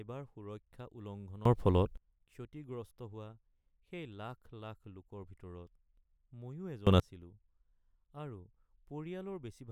cyber সুৰক্ষা উলংঘনৰ ফলত ক্ষতিগ্ৰস্ত হোৱা সেই লাখ লাখ লোকৰ ভিতৰত মইও এজন আছিলোঁ আৰু পৰিয়ালৰ বেছিভাগ